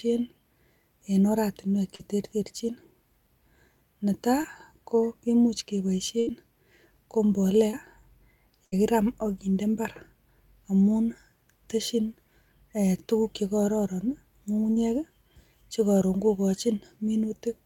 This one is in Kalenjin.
en oratinwek cheterterchin. Netai koimuch keboishien, ko mbolea chekiraam ak kinde mbaar. Amun testyiin tuguuk che kororon ng'ung'unyek i,chekoron kokochin minutik